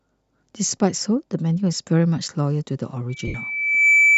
despite so the menu is very much loyal to the original